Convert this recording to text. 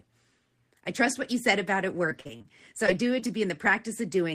I trust what you said about it working. So I do it to be in the practice of doing